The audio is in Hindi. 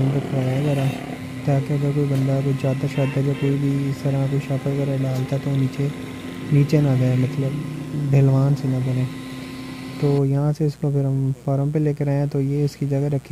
रखवाया है ज़रा ताकि अगर कोई बंदा कोई चादर शादर या कोई भी इस तरह कोई शापर वगैरह डालता तो नीचे नीचे ना गए मतलब ढलवान से ना बने तो यहाँ से इसको फिर हम फार्म पे लेकर आए तो ये इसकी जगह रखी